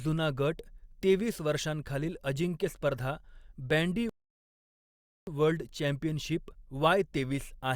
जुना गट तेवीस वर्षांखालील अजिंक्यस्पर्धा, बॅंडी वर्ल्ड चॅम्पियनशिप वाय तेवीस